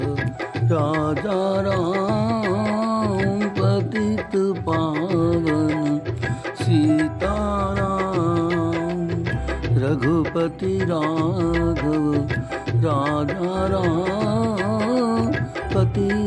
राजा राम पतित पावन सीताराम रघुपति राघव राजा राम पतित